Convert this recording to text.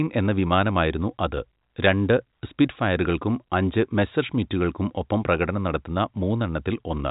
എന്ന വിമാനമായിരുന്നു അത്, രണ്ട് സ്പിറ്റ്ഫയറുകൾക്കും അഞ്ച് മെസ്സെർഷ്മിറ്റുകൾക്കും ഒപ്പം പ്രകടനം നടത്തുന്ന മൂന്നെണ്ണത്തിൽ ഒന്ന്.